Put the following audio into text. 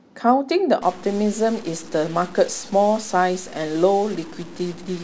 countering the optimism is the market's small size and low liquidity